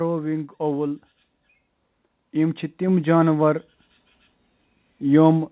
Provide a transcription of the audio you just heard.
سۭتۍ، چِھ تفصیلی منصوبہٕ بندی تہٕ فرقہ وارانہ زندگی